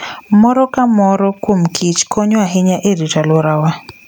Moro ka moro kuom kich konyo ahinya e rito alworawa.